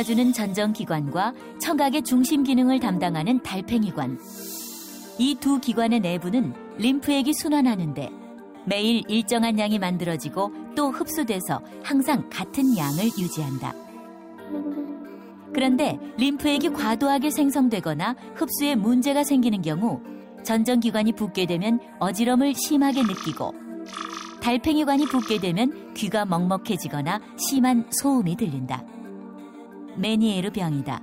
잡아주는 전정기관과 청각의 중심 기능을 담당하는 달팽이관. 이 두 기관의 내부는 림프액이 순환하는데 매일 일정한 양이 만들어지고 또 흡수돼서 항상 같은 양을 유지한다. 그런데 림프액이 과도하게 생성되거나 흡수에 문제가 생기는 경우 전정기관이 붓게 되면 어지럼을 심하게 느끼고 달팽이관이 붓게 되면 귀가 먹먹해지거나 심한 소음이 들린다. 메니에르 병이다.